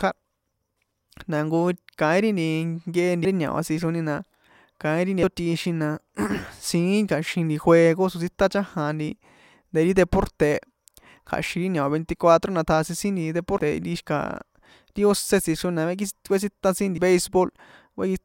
na nkojin kaín ri nkehe ri ñao a tsixroni na kaín ri nti tꞌixin na siín kja̱xin juego tsotsíntan chajan nti de ri deporte e kja̱xin ri ñao veinticuatro na tjasin sin nti deporte nti xi̱ka ti ósé tsixroni na kue kuétsitan sin beisbol kuekitsitan